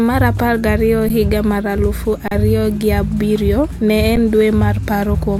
mar apar gariyo higa 2007 ne en dwe mar paro kuom